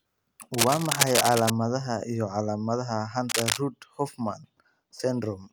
Waa maxay calaamadaha iyo calaamadaha Hunter Rudd Hoffmann syndrome?